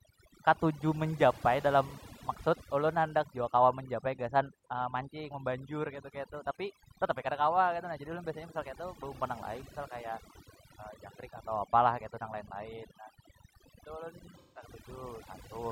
katuju manjapai dalam maksud ulun handak jua kawa menjapai gasan mancing membanjur keitu ketu tapi tetap ai kada kawa ketu nah jadi ulun biasanya misal ketu beumpan yang lain misal kaya jangkrik atau apa lah ketu nang lain- lain nah, itu ulun kada ketuju satu